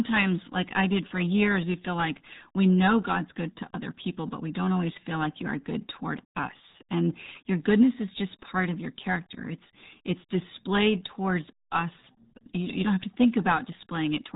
sometimes like I did for years we feel like we know God's good to other people but we don't always feel like you are good toward us. And your goodness is just part of your character. It's it's displayed towards us you, you don't have to think about displaying it